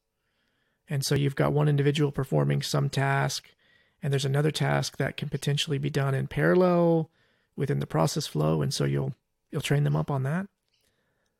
And so you've got one individual performing some task, and there's another task that can potentially be done in parallel within the process flow. And so you'll you'll train them up on that.